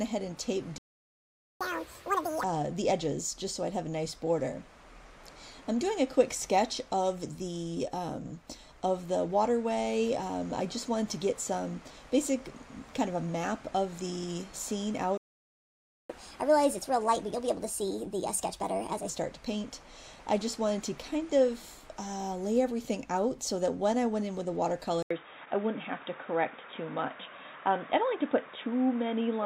ahead and taped down one of the, uh, the edges just so I'd have a nice border. I'm doing a quick sketch of the um, of the waterway. Um, I just wanted to get some basic kind of a map of the scene out. I realize it's real light, but you'll be able to see the uh, sketch better as I start to paint. I just wanted to kind of uh, lay everything out so that when I went in with the watercolors, I wouldn't have to correct too much. Um, I don't like to put too many lines